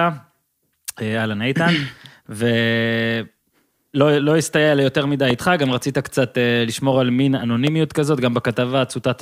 אהלן איתן, ו... לא, לא הסתייע לי יותר מדי איתך, גם רצית קצת אה, לשמור על מין אנונימיות כזאת, גם בכתבה צוטטת